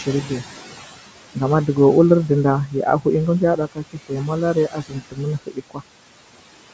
shishirbiya ngama ɗega wurdu nda ya alavi ngɚ nja ɗaka ki hiya molare a zendti mɚn bɚi kwa